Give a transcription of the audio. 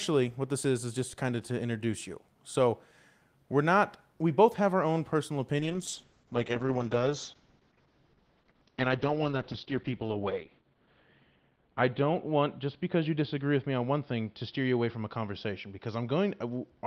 essentially what this is is just kind of to introduce you. So we're not. We both have our own personal opinions, like everyone does and I don't want that to steer people away. I don't want just because you disagree with me on one thing to steer you away from a conversation because I'm going uh,